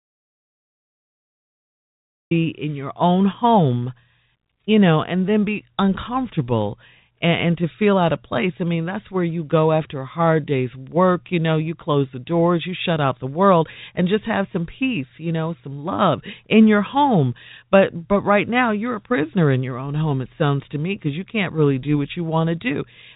worst be in your own home, you know, and then be uncomfortable and, and, to feel out of place, I mean, that's where you go after a hard day's work. You know, you close the doors, you shut out the world, and just have some peace, you know, some love in your home. But but right now, you're a prisoner in your own home. It sounds to me because you can't really do what you want to do,